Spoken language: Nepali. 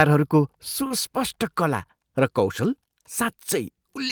सुस्पष्ट कला र कौशल साँच्चै